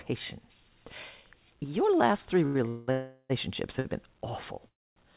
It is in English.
Your last three relationships have been awful.